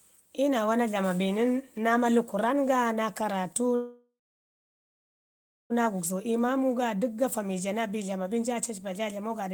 Jyu naa wana dlama bii nən naa ma ləkurran ga naa karratu naa gugzau ii maamu ga dək gafa mii ja naa bi dlama bin ja cicpo ja dlamau gaaɗa